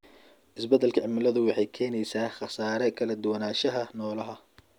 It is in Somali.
Isbeddelka cimiladu waxay keenaysaa khasaare kala duwanaanshaha noolaha.